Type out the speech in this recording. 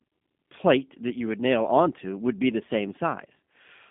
plate that you would nail onto would be the same size.